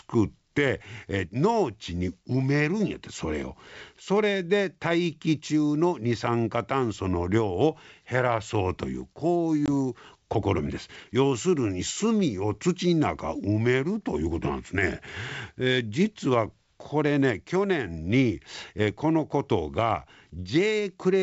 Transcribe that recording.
作って、えー、農地に埋めるんやってそれをそれで大気中の二酸化炭素の量を減らそうというこういう試みです要するに炭を土の中埋めるということなんですね、えー、実はこれね去年に、えー、このことが J ク